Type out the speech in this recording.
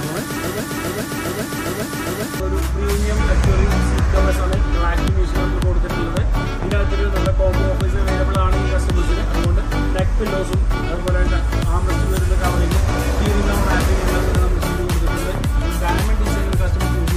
അതുപോലെ നമ്മളൊരു premium luxury seat കവേഴ്സാണ് ബ്ലാക്ക് മീഷനാണ് കൊടുത്തിട്ടുള്ളത് ഇതിനകത്തൊരു നല്ല കോമ്പോ ഓഫ് പില്ലോസും അതുപോലെ തന്നെ ആംബ്രസ് വരുന്ന കവറിങ് ഈ നമ്മൾ ആപ്പിംഗ് എല്ലാം നമ്മൾ ചെയ്ത് കൊടുത്തിട്ടുണ്ട് ഡയമണ്ട് ഡിസൈനിൽ കസ്റ്റമർ ചൂസ്